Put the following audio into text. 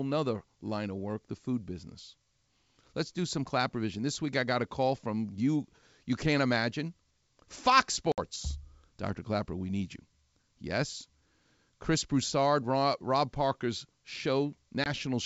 nother line of work, the food business. Let's do some Klapper vision. This week, I got a call from you, you can't imagine, Fox Sports. Dr. Klapper, we need you. Yes, Chris Broussard, Rob, Rob Parker's show, national